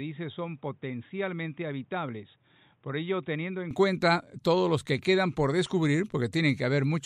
dice son potencialmente habitables. Por ello, teniendo en cuenta todos los que quedan por descubrir, porque tienen que haber muchos